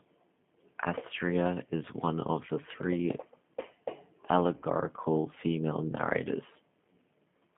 Astrea is the one of the three allegorical female narrators.